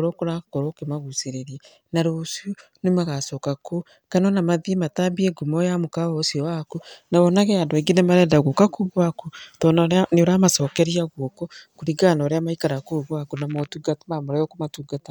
ũrakorwo ũkũmagucĩrĩria . Na rũciũ nĩ magacoka kũu kana ona mathiĩ matambia ngumo ya mũkawa ũcio waku, na wonage andũ aingĩ nĩ marenda gũkaga kũu gwaku tondũ nĩ ũramacokeria guoko, kũringana na ũrĩa maikara kũu gwaku na motungata marĩa ũkũmatungata